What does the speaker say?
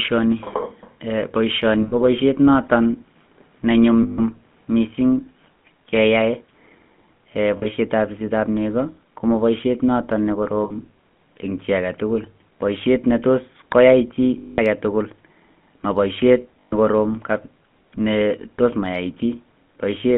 baishoni kobaishoni baishet noton nenyumnyum mising keyai baishet ab nego komabaishet noton nekorom en chi agetugul baishet netos koyai chi agetugul ma baishet nekorom kabisa NE tos mayai chi